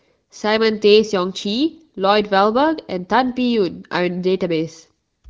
Simon Tay Seong Chee Lloyd Valberg and Tan Biyun are in the database